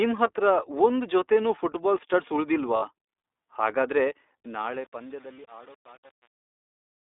ನಿಮ್ಹತ್ರ ಒಂದ್ ಜೊತೆನೂ ಫುಟ್ಬಾಲ್ ಸ್ಟಡ್ಸ್ ಉಳ್ದಿಲ್ವಾ? ಹಾಗಾದ್ರೆ ನಾಳೆ ಪಂದ್ಯದಲ್ಲಿ ಆಡೋಕಾಗಲ್ಲ ಅನ್ಸತ್ತೆ ನಂಗೆ.